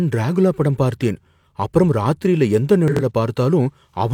Dracula படம் பார்த்தேன், அப்புறம் ராத்திரில எந்த நிழல பார்த்தாலும்